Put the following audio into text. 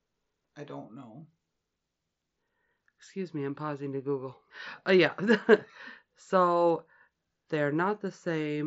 I don't know. Excuse me, I'm pausing to Google. Oh, uh, yeah. so they're not the same.